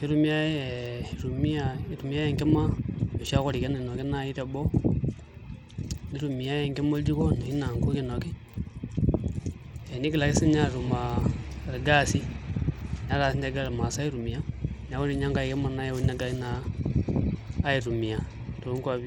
itumiai enkima enoshi ake orkeek nainoki teboo nitumiai enkima oljiko enoshi naa nkuk inoki nigilaki siinye aatum irgaasi netaa siinche egira irmaasai aitumiaa neeku ninye naa enkae kima euni naigilaki naa aitumiaa toonkuapi